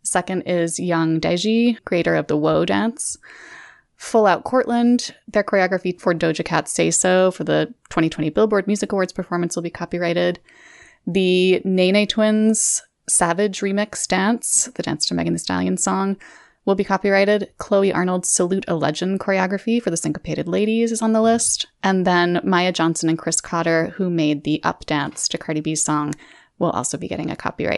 Second is Yang Deji, creator of the Woe dance. Full Out Courtland, their choreography for Doja Cat Say So for the 2020 Billboard Music Awards performance will be copyrighted. The Nene Twins Savage remix dance, the dance to Megan Thee Stallion song, will be copyrighted. Chloe Arnold's Salute a Legend choreography for the Syncopated Ladies is on the list. And then Mya Johnson and Chris Cotter, who made the up dance to Cardi B's song, will also be getting a copyright.